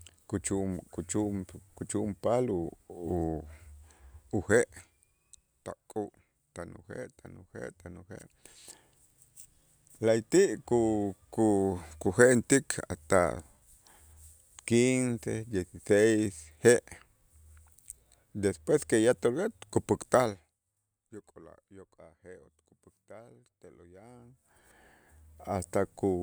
kuchu'un- kuchu'un- kuchu'unpal u- u- uje' pak'ä' tan uje', tan uje', tan uje', la'ayti' ku- ku- kuje'entik a' tak quince, dieciseis je', despues que ya kup'äktal yok'ol a' yok' a' je'oo' kup'äktal te'lo' yan, hasta ku